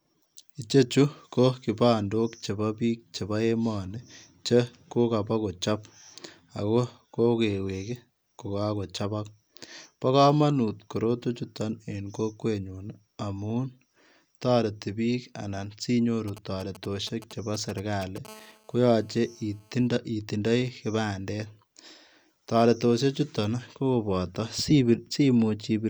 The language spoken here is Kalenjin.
ichechu ko kipandok chepo biik chepo emoni che kokopokochop ,ako kokewek kokakochop pokomonut korotwechuto en kokwenyun amun toreti biik anan sinyoru toretoshek chepo serikali koyoche itindoi kipandet toretoshechuto kopoto simuch ibir